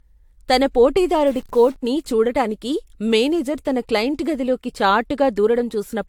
తన పోటీదారుడి కోట్ని చూడటానికి మేనేజర్ తన క్లయింట్ గదిలోకి చాటుగా దూరటం చూసినప్పుడు